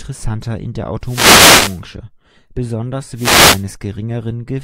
interessanter in der Automobilbranche, besonders wegen seines geringeren